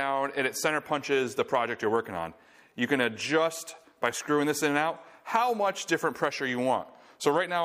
down, and it center punches the project you're working on. You can adjust by screwing this in and out how much different pressure you want. So right now